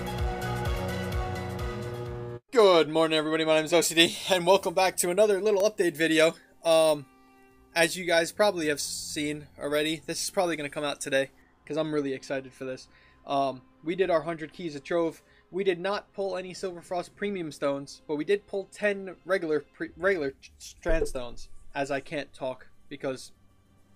Good morning everybody, my name is OCD, and welcome back to another little update video. Um, as you guys probably have seen already, this is probably going to come out today, because I'm really excited for this. Um, we did our 100 Keys of Trove. We did not pull any Silverfrost Premium Stones, but we did pull 10 regular regular Strand Stones, as I can't talk, because